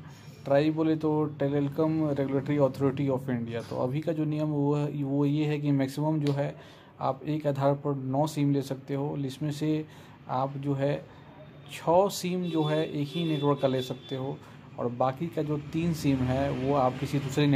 try बोले तो telecom regulatory authority of India तो अभी का जो नियम वो है वो ये है कि मैक्सिमम जो है आप एक आधार पर नौ सिम ले सकते हो जिसमें से आप जो है छः सिम जो है एक ही नेटवर्क का ले सकते हो और बाकी का जो तीन सिम है वो आप किसी दूसरे